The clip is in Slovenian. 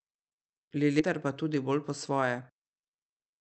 Liljana Peter pa tudi bolj po svoje.